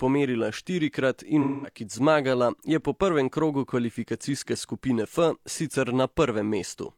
pomerila štirikrat in vsakič zmagala, je po prvem krogu kvalifikacijske skupine F sicer na prvem mestu.